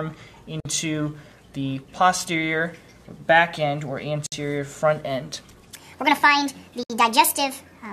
into the posterior back end or anterior front end. We're going to find the digestive um,